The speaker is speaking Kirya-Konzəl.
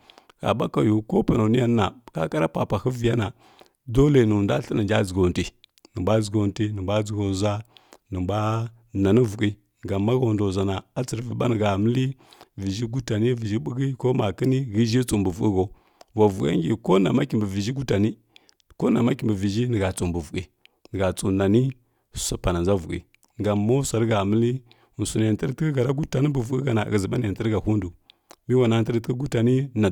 həaɓa hanmaiu ko pana nuyan’na kakara papua hiviya na dole nudu tdə nəja ʒhəntui nibula də ntui nibwa daghə zma nəbula kumani vəhiga mahə dua ʒua na a tsirirə ɓa nibə mələ riʒhə kutani viʒhə ɓuki ko makini həshə tsu bə vishəu wa vəsə gi ka nama bə kimbə vizhə kutanə konama kimbə vəʒhə nihəa tsu bə vəhə nahə tsu nani suapana nba vughə gam ma suanihə mələ sunə habritikə həra gutanə bə vughə həna həziɓa nə ndrə hə hundu, ko wana ndratikə kutana